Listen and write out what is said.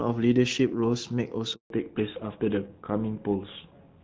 of leadership roles may also take place after the coming polls